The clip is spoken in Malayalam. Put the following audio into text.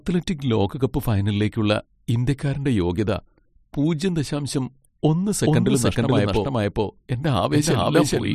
അത്ലറ്റിക് ലോകകപ്പ് ഫൈനലിലേക്കുള്ള ഇന്ത്യക്കാരന്റെ യോഗ്യത പൂജ്യം ദശാംശം ഒന്ന് സെക്കന്റിൽ നഷ്ടായപ്പോ എന്റെ ആവേശെല്ലാം പോയി.